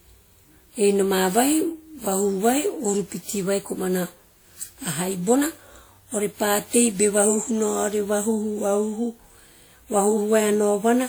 Ei noma vai, vahuhhu vai, o rupi tei vai komana hai bona, ove pa tei nao be vahuhu - vahuhu - vahuhu nao a naovana